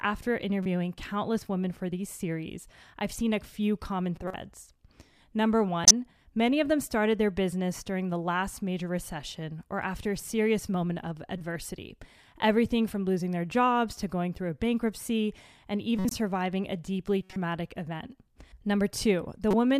after interviewing countless women for these series, I've seen a few common threads. Number one, many of them started their business during the last major recession or after a serious moment of adversity. Everything from losing their jobs to going through a bankruptcy and even surviving a deeply traumatic event. Number two, the women